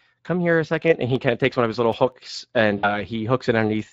come here a second. And he kind of takes one of his little hooks and uh, he hooks it underneath